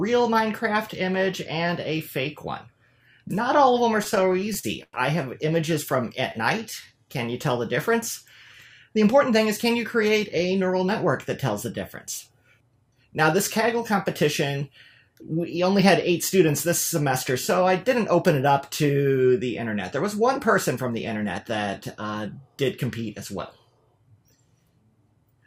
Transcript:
real Minecraft image and a fake one? Not all of them are so easy. I have images from at night. Can you tell the difference? The important thing is can you create a neural network that tells the difference? Now, this Kaggle competition, we only had eight students this semester, so I didn't open it up to the internet. There was one person from the internet that uh, did compete as well.